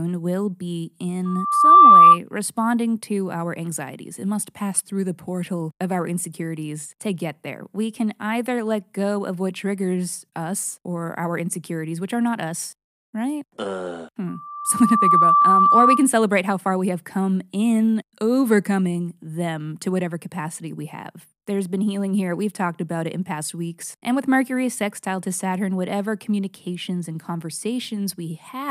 will be in some way responding to our anxieties. It must pass through the portal of our insecurities ways to get there. We can either let go of what triggers us or our insecurities, which are not us, right? Uh. Hmm. Something to think about. Um, or we can celebrate how far we have come in overcoming them to whatever capacity we have. There's been healing here. We've talked about it in past weeks. And with Mercury sextile to Saturn, whatever communications and conversations we have